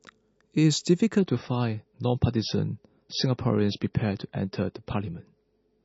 it is difficult to find non partisan Singaporeans prepared to enter the parliament